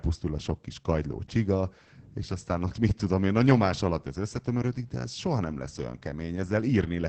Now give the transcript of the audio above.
elpusztul a sok kis kagyló csiga, és aztán ott mit tudom én, a nyomás alatt ez összetömörödik, de ez soha nem lesz olyan kemény, ezzel írni